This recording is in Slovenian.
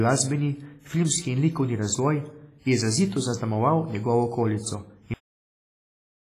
glasbeni, filmski in likovni razvoj je izrazito zaznamoval njegovo okolico,